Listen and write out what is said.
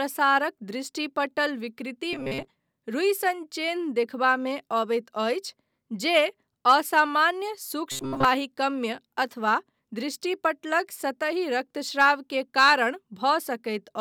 अप्रसारक दृष्टिपटल विकृतिमे रुइ सन चेन्ह देखबामे अबैत अछि जे असामान्य सूक्ष्मवाहिकमय अथवा दृष्टिपटलक सतही रक्तश्राव के कारण भऽ सकैत